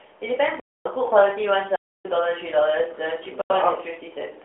it depends a good quality one are dollars three dollars the cheaper ones is fifty cents